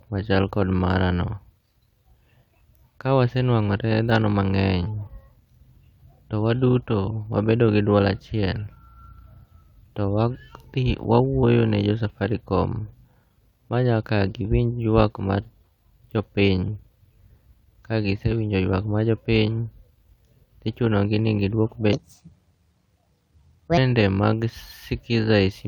machal kod marano, kawasenuango' re thano mange'ny to waduto wabedo gi dual achiel, to wawuoyene jo Safaricom ma nyaka gi winj ywak mar jo piny, kagisewinjo ywak mar jo piny thi chunogi ni gidwok bech wende mag skiza e